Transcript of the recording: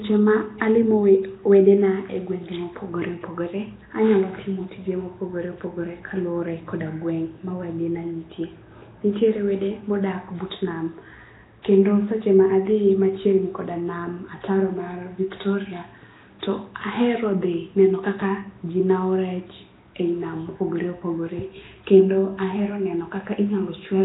seche ma alimo wede na e gwenge mopogore opogore, anyalo timo tije mopogore opogore kaluwore koda gweng' ma wedana nitie. Nitiere wede modak but nam kendo seche ma adhi machiegni koda nam ataro mar Viktoria. To ahero dhi neno kaka ji nao rech ei nam mopogore opogore. Kendo ahero neno kaka inyalo chwer